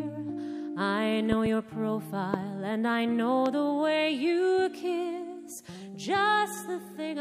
I know your profile and I know the way you kiss. Just the thing